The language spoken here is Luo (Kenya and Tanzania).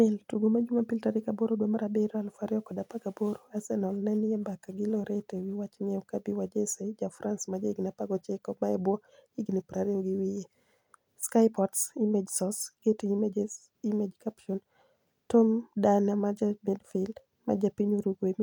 (Mail) Tugo majupil 08.07.2018 Arsenial ni e nii e mbaka gi Loriet e wi wach nig'iewo Kabi Wajesei, ja Franice ma jahignii 19 mae ebwo hignii 20 gi wiye. (Sky Sports) Image source, Getty Images Image captioni, Tom Dani maja midfiel ma ja piniy Uruguay